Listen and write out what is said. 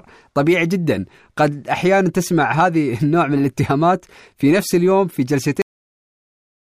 طبيعي جدا قد أحيانا تسمع هذه النوع من الاتهامات في نفس اليوم في جلستين